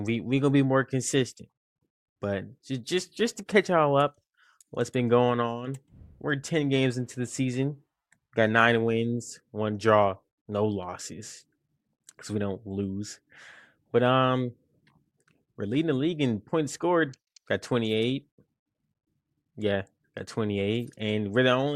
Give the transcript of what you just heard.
we we gonna be more consistent. But just just just to catch y'all up, what's been going on? We're ten games into the season, got nine wins, one draw, no losses because we don't lose. But um, we're leading the league in points scored. Got 28. Yeah, got 28, and we're the only